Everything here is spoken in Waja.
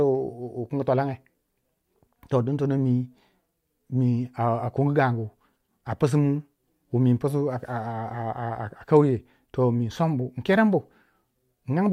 wu kin twalange toh din tono mi a kongu gangu a pisimu wumi in pissu a kauye insombu in kereng bu in angbu